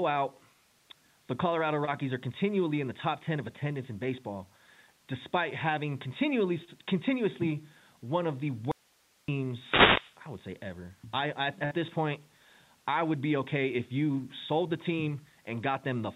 out. The Colorado Rockies are continually in the top 10 of attendance in baseball, despite having continually, continuously one of the worst teams, I would say, ever. I, I At this point, I would be okay if you sold the team and got them the